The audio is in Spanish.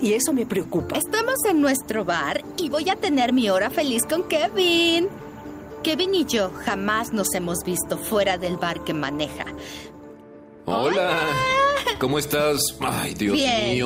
y eso me preocupa. Estamos en nuestro bar y voy a tener mi hora feliz con Kevin. Kevin y yo jamás nos hemos visto fuera del bar que maneja. Hola. ¿Cómo estás? Ay, Dios mío,